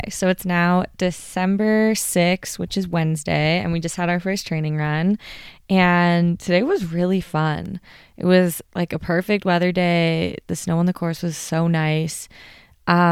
so it's now December 6th, which is Wednesday, and we just had our first training run. And today was really fun. It was like a perfect weather day. The snow on the course was so nice.